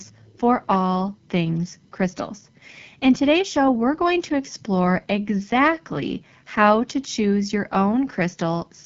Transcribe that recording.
for all things crystals. In today's show, we're going to explore exactly how to choose your own crystal